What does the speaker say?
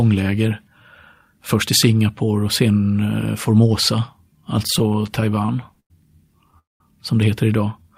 fångläger. Först i Singapore och sen eh, Formosa, alltså Taiwan, som det heter idag.